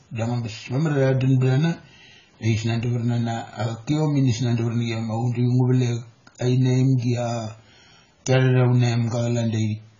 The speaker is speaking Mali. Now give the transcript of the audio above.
da angng abes mamar ia tha dun btha na dathi snun davar na na auk kiom ini snun davar na chiom aum da ngu valek ai na naimgi ia kia tha aunimg acalanda ithik.